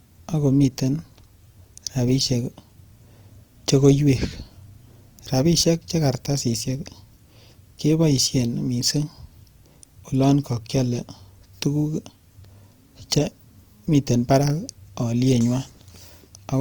akomiten ropishek che koiwek ropishek che kartasishek keboishen mising olon kakiale tukuk chemiten barak olienywan ako